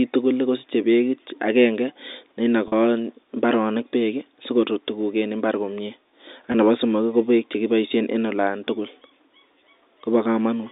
chitugul kosiche bek agenge nenaka imbaronik bek sikorut tuguk en imbar komie ak Nebo somok ko bek chekibaishen en olantugul Koba kamanut